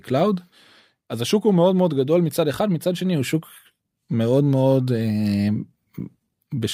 קלאוד. אז השוק הוא מאוד מאוד גדול מצד אחד מצד שני הוא שוק מאוד מאוד